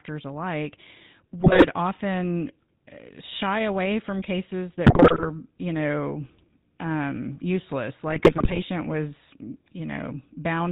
doctors alike, would often shy away from cases that were, you know, um, useless. Like if a patient was, you know, bound